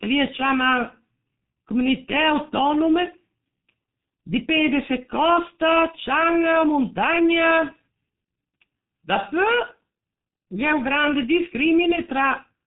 che lì ê ciamman "Communitæ Autònome", dipende se còsta, ciaña, montagna. Dapeu gh'é o grande discrimine tra